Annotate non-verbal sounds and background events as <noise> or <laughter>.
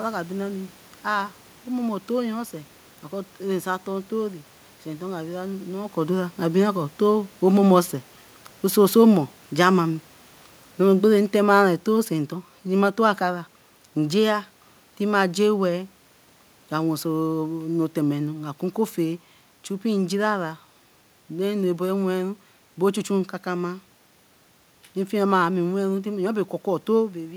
kabinami arh otoyon se inko insatonotoo soton, odara inka benar omomose oso omo k=ja mamami ogbere ra tomari etoo nton yima to-akara njea tima je weeh nga woso <hesitation> cutemenu nka kun koffea chu pien njirara noo abo wenru both chichunkakama afiemami yoon bae koko-etoo weeh